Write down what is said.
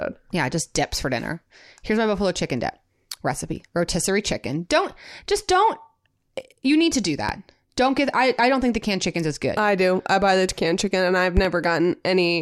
Yeah, just dips for dinner. Here's my buffalo chicken dip recipe: rotisserie chicken. Don't just don't. You need to do that. Don't get. I I don't think the canned chicken's as good. I do. I buy the canned chicken, and I've never gotten any